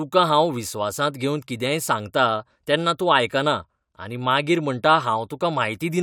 तुका हांव विस्वासांत घेवन कितेंय सांगतां तेन्ना तूं आयकना आनी मागीर म्हणटा हांव तुका म्हायती दिना